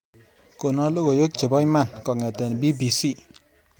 Kono logoywek chebo iman kongete b.b.c